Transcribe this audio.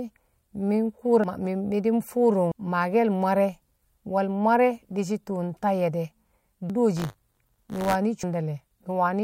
mi̱ kura mi̱ di̱ nfṵṵrṵng maake̱l mware̱ wol mware̱ di̱shi̱ twu ntayye̱ de̱, dooshi̱ mi̱ wani̱ kwe̱nde̱le̱, mi̱ wani̱